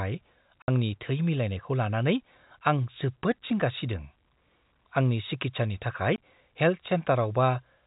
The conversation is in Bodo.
आंनि थै मिलायनायखौ लानानै आं जोबोद जिंगा सिदों। आंनि सिखित्सानि थाखाय हेल्थ सेन्टारावबा